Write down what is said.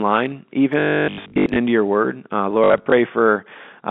online, even, and just getting into your word. Uh, Lord, I pray for